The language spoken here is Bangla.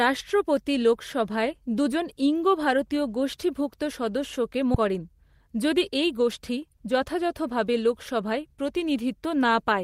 রাষ্ট্রপতি লোকসভায় দু'জন ঈঙ্গ ভারতীয় গোষ্ঠীভুক্ত সদস্যকে করেন, যদি এই গোষ্ঠী যথাযথভাবে লোকসভায় প্রতিনিধিত্ব না পায়।